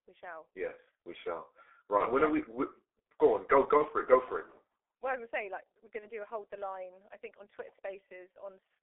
We shall. Yes, we shall. Right. So, when yeah. are we, we? Go on. Go go for it. Go for it. Well, I was gonna say, like, we're gonna do a hold the line. I think on Twitter Spaces on